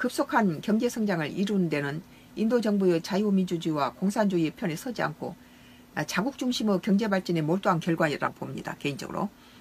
급속한 경제 성장을 이루는 데는 인도 정부의 자유민주주의와 공산주의 편에 서지 않고 아, 자국 중심의 경제 발전에 몰두한 결과라고 봅니다. 개인적으로.